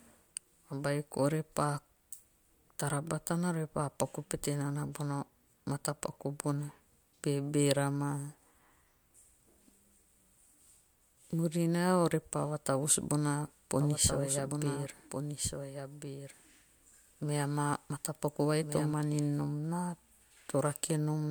O beiko repa tara batana repa paku pete nana bona matapaku bona be beera maa. Murinae ore pa vatavus bona maa ponis vai a beera. Mee maa matapaku vai to manin nom naa. to rake nom